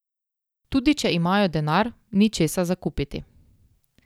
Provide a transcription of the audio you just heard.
Tudi če imajo denar, ni česa za kupiti.